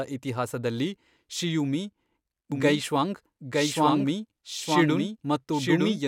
ಇತಿಹಾಸದಲ್ಲಿ Xiumi, Guishuang, Shuangmi, Xidun, ಮತ್ತು Dumi